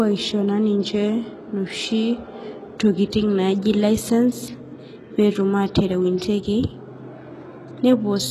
aisho ninche inoshi tokitin naaji (licence)petum atereu intekei nepuo